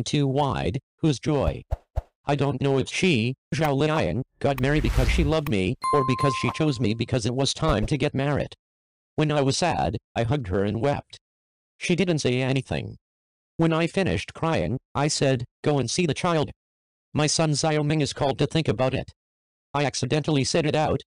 two wide, whose joy. I don't know if she, Zhao Liying, got married because she loved me, or because she chose me because it was time to get married. When I was sad, I hugged her and wept. She didn't say anything. When I finished crying, I said, go and see the child. My son Xiaoming is called to think about it. I accidentally said it out,